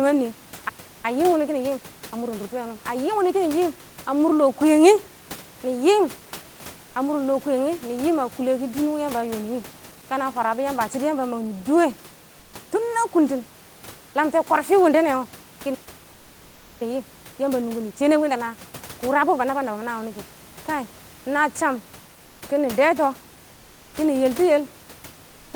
nɪman nɪyɛ dɪ yɪm wʊnɪ kɪ nɪ yɪm a mʊr dʊrtɪmɛ wʊnɪ, a yɪm wʊnɪ kɪnɪ yɪm a mʊr lɔ kʊyɛngɪ, nɪ yɪm a kʊlɛkʊ dɪɪn yamba a yɔ nɪ wɪ, kana fwarabʊ yamba shɪdɔ yamba a mang nɪ dʊwɛ tʊn na kʊntɪn lamtɛ kɔrfɪ wʊnɪ kɪnɪ yɪm, ba nʊngɪ nɪ shɛnɛ wɪ ɪng na kʊrabɔ naan wɪnɪ kɛ. Kaɪ na cham, kɪnɪ dɛ tɔ, kɪnɪ yɛltʊ yɛl,